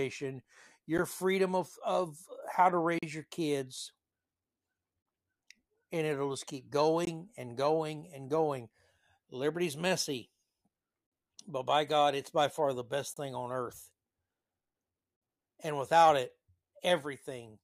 your freedom of, of how to raise your kids. And it'll just keep going and going and going. Liberty's messy, but by God, it's by far the best thing on earth and without it, everything